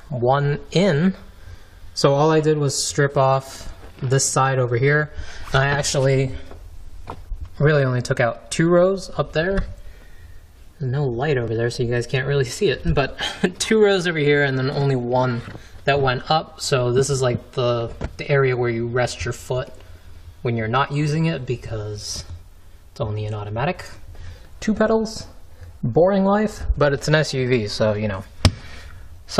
one in. So all I did was strip off this side over here. And I actually really only took out two rows up there. There's no light over there so you guys can't really see it, but two rows over here and then only one that went up. So this is like the, the area where you rest your foot when you're not using it because it's only an automatic. Two pedals, boring life, but it's an SUV, so you know, such